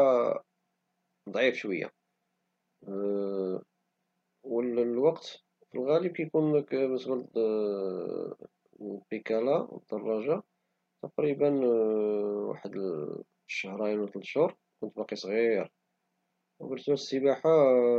ضعيف شوية والوقت في الغالب كيكون بالنسبة للبيكالا الدراجة تقريبا واحد الشهريين ولى ثلاث شهور كنت باقي صغير او بالنسبة للسباحة